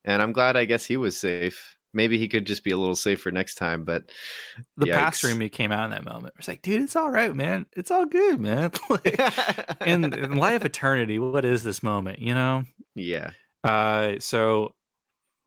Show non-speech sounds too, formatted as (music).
and I'm glad I guess he was safe. Maybe he could just be a little safer next time. But the yikes. pastor in me came out in that moment. It's was like, dude, it's all right, man. It's all good, man. (laughs) in, in (laughs) light of eternity, what is this moment? You know? Yeah. Uh, so